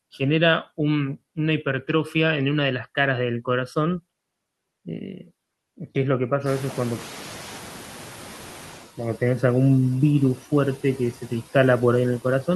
genera un- una hipertrofia en una de las caras del corazón, eh, que es lo que pasa a veces cuando, cuando tenés algún virus fuerte que se te instala por ahí en el corazón.